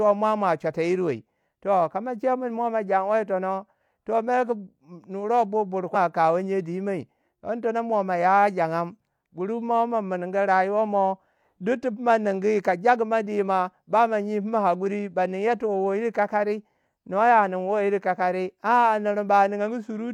ko nin yito mwamura chuuta yir we. Toh kama che mi mo ma janwa yitono toh mer nuruwai bu buri don tono mo ma ya jangam. buri mo ma ningu rayuwa mo duk to pima nini yika jaku mo dima. ba ma nyi pima hakuri. ba ningya tu wo iri kakari. no ya nin woyiri kikari. a- a nurba ningau surutu